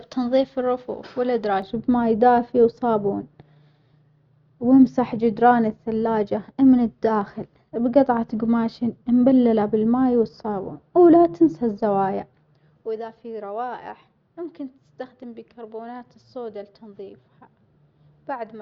بتنظيف الرفوف والأدراج بماي دافية وصابون وامسح جدران الثلاجة من الداخل بجطعة جماش مبللة بالماي والصابون، ولا تنسى الزوايا وإذا في روائح ممكن تستخدم بيكربونات الصودا لتنظيفها، بعد ما